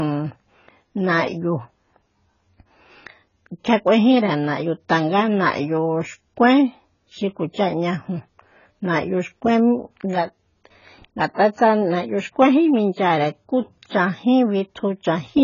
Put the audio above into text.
na'yu kjia k'uejínre na'yu tanga na'yu xkuen xi kuacha ñ'ajun na'yu xkuen ngata tsanga na'yu xkuenjí minchyare ku chanjí bitju chanjí